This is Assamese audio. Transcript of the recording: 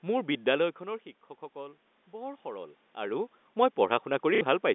মোৰ বিদ্যালয়খনৰ শিক্ষকসকল বৰ সৰল আৰু মই পঢ়া-শুনা কৰি ভাল